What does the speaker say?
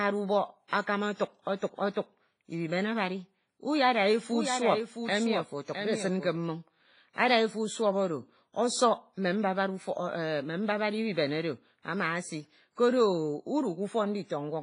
akadade akama otuk, ibibene abadi ofo ada efuud emi ofo ọtukde esin ke mmoñ ada efuud suọp oro ọsọk mme mbabad ibibene oro ama esi koro udu ke ufọk nditọñ